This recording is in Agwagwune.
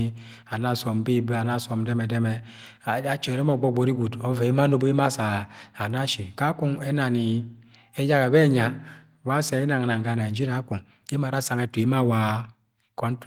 ana asọm bebei, ana aso̱sọm dẹmẹdẹmẹ. Awa aja achẹrẹ mọ gbọgbori gwud ọvẹvẹn yẹ emo anobo ye asana asi. Kakọng ena ni eyakẹ bẹ ẹnya bẹ assẹ inang nang ga Nigeria akọng emo ara asang ẹtu yẹ awa country